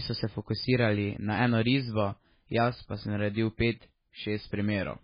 so se fokusirali na eno risbo, jaz pa sem naredil pet, šest primerov.